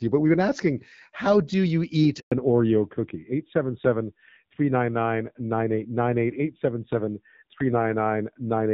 you. But we've been asking, how do you eat an Oreo cookie? 877 399 9898. 877 399